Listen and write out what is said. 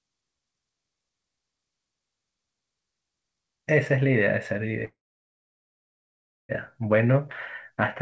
Esa es la idea, esa es la idea. Bueno, hasta